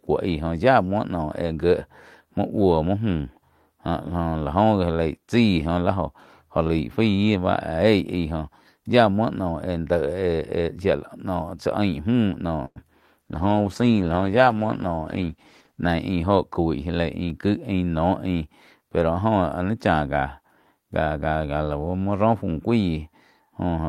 cuo joh yah muo noh éh gié, muo buo muo mgu, jo la oh gi já leih chái oh jó laig fái éih aí yá muo noh éh-éh-éh shía tsá ain müh lá jo uh sain ya muoh nóh ain nain ain óho já lei ain ki ain noh ain pero joh áh nai cháh jáh-jáh lau muo róh fu cuaí jho